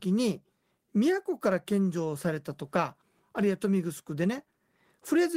に都から献上されたとかあるいは豊見城でね触れず